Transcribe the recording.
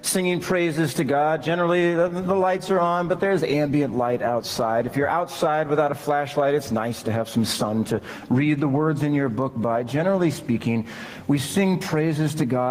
singing praises to God. Generally, the, the, lights are on, but there's ambient light outside. If you're outside without a flashlight, it's nice to have some sun to read the words in your book by. Generally speaking, we sing praises to God